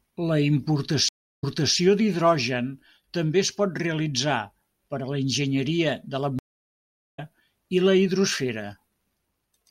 La importació d'hidrogen també es pot realitzar per a l'enginyeria de i la hidrosfera.